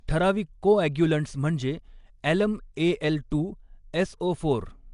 ठराविक कोॲग्युलंट्स म्हणजे alum AL two SO चार